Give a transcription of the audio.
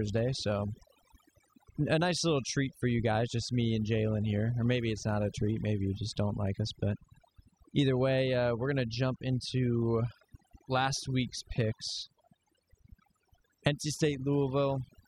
Thursday. So a nice little treat for you guys, just me and Jalen here. Or maybe it's not a treat. Maybe you just don't like us. But either way, uh, we're going to jump into last week's picks. NC State Louisville